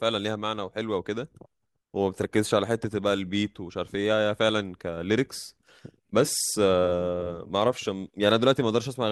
فعلا ليها معنى وحلوه وكده وما بتركزش على حته بقى البيت ومش عارف ايه هي فعلا كليركس بس آه ما اعرفش يعني انا دلوقتي ما اقدرش اسمع